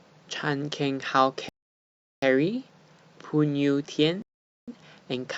Chan Keng Howe Karry Phoon Yew Tien and